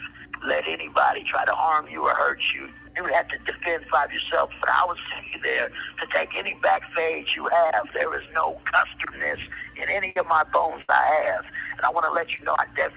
let anybody try to harm you or hurt you. You have to defend by yourself. But I was sitting there to take any back phase you have. There is no customness in any of my bones I have. I want to let you know I definitely